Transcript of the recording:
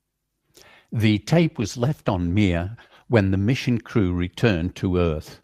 The tape was left on Mir when the mission crew returned to Earth.